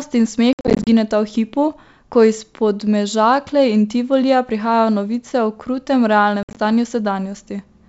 in smeh pa izgineta v hipu, ko iz Podmežakle in Tivolija prihajajo novice o krutem realnem stanju sedanjosti.